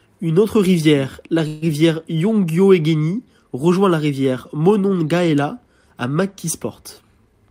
Une autre rivière, la rivière Youghiogheny rejoint la rivière Monongahela à McKeesport.